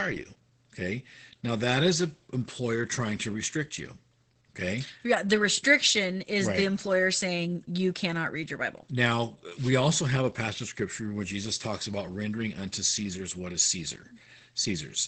you. Okay. Now that is an employer trying to restrict you. Okay. Yeah. The restriction is right. the employer saying you cannot read your Bible. Now we also have a passage of scripture where Jesus talks about rendering unto Caesar's what is Caesar, Caesar's,